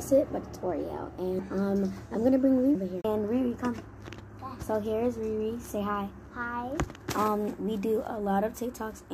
it, but it's Oreo. And um, I'm gonna bring Riri over here. And Riri, come. Yeah. So here is Riri, say hi. Hi. Um, we do a lot of TikToks